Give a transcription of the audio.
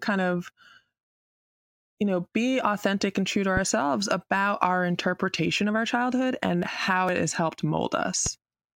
kind of you know, be authentic and true to ourselves about our interpretation of our childhood and how it has helped mold us.